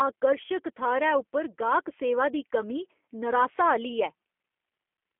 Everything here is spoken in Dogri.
आकर्शक थाह्‌रै उप्पर गाह्क सेवा दी कमी नरासा आह्‌ली ऐ ।